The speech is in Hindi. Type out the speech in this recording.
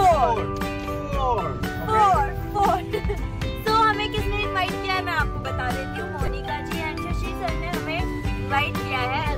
four four